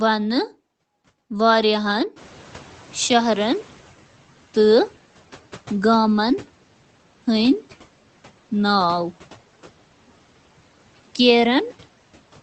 منٛز چھِ کینٛہہ شہر تہٕ گام ویٹیکن شہر، جے اینڈ